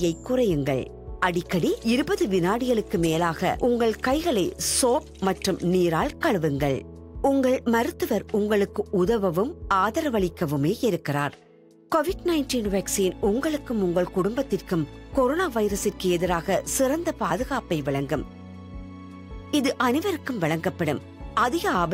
குறையுங்கள் அடிக்கடி இருபது வினாடிகளுக்கு மேலாக உங்கள் கைகளை சோப் மற்றும் நீரால் கழுவுங்கள் உங்கள் மருத்துவர் உங்களுக்கு உதவவும் ஆதரவளிக்கவுமே இருக்கிறார் கோவிட் நைன்டீன் வேக்சின் உங்களுக்கும் உங்கள் குடும்பத்திற்கும் கொரோனா வைரஸிற்கு எதிராக சிறந்த பாதுகாப்பை வழங்கும் இது அனைவருக்கும் வழங்கப்படும் அதிக